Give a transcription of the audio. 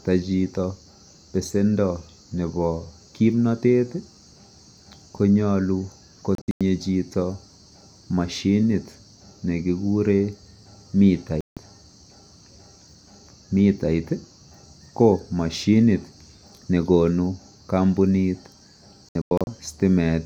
chito besendo nebo kimnotet konyolu kotinyei chito mashinit nekikure mitait, mitait ko mashinit ne konu kampunit nebo stimet